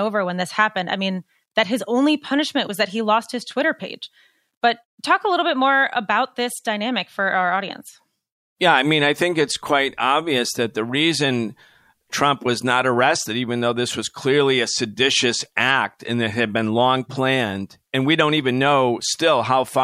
over when this happened. I mean, that his only punishment was that he lost his Twitter page. But talk a little bit more about this dynamic for our audience. Yeah, I mean, I think it's quite obvious that the reason Trump was not arrested, even though this was clearly a seditious act and it had been long planned, and we don't even know still how far